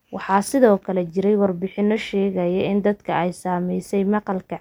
Waxaa sidoo kale jiray warbixino sheegaya in dadka ay saameysay maqalka